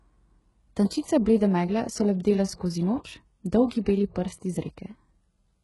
Tančice blede megle so lebdele skozi noč, dolgi beli prsti z reke.